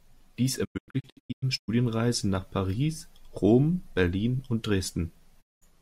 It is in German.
Dies ermöglichte ihm Studienreisen nach Paris, Rom, Berlin und Dresden.